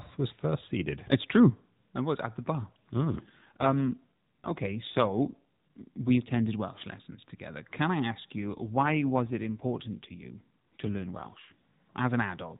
was first seeded. It's true. I was at the bar. Mm. Um, okay, so we attended Welsh lessons together. Can I ask you why was it important to you to learn Welsh? as an adult